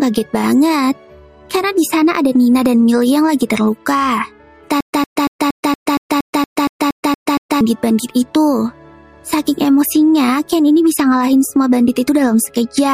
kaget banget. Karena di sana ada Nina dan Mil yang lagi terluka. Tanpa bandit-bandit itu. Saking emosinya, Ken ini bisa ngalahin semua bandit itu dalam sekejap.